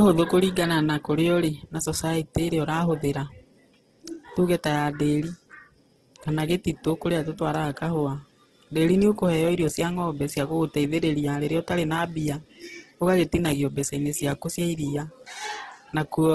ũhũthũ kũringana na kũrĩa ũrĩ na society ĩrĩa ũrahũthĩra. Tuge ta ya ndĩri kana gĩtitũ kũrĩa tũtwaraga kahũa. Ndĩri nĩ ũkũheo irio cĩa ng'ombe cĩa gũgũteithĩrĩria rĩrĩa ũtarĩ na mbia, ũgagĩtinagio mbeca-inĩ ciaku cĩa iria. Nakuo